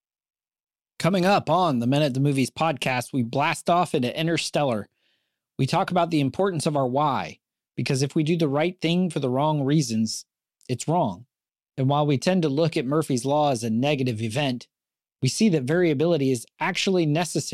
Coming up on the Men at the Movies podcast, we blast off into interstellar. We talk about the importance of our why, because if we do the right thing for the wrong reasons, it's wrong. And while we tend to look at Murphy's Law as a negative event, we see that variability is actually necessary